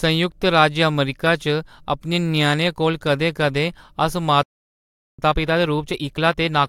संयुक्त राज्य अमरीका च अपने ञ्याणें कोल, कदें-कदें अस माता-पिता दे रूप च इक्कला ते